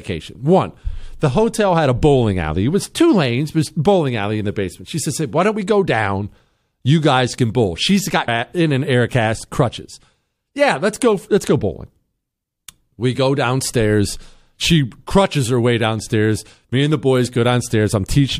vacation. One. The hotel had a bowling alley. It was two lanes, but it was bowling alley in the basement. She says, hey, "Why don't we go down? You guys can bowl." She's got aircraft in an air cast, crutches. Yeah, let's go. Let's go bowling. We go downstairs she crutches her way downstairs. Me and the boys go downstairs. I'm teaching